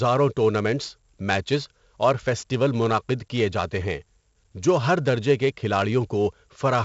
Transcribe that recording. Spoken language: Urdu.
ہزاروں ٹورنامنٹس، میچز اور فیسٹیول منعقد کیے جاتے ہیں جو ہر درجے کے کھلاڑیوں کو فراہم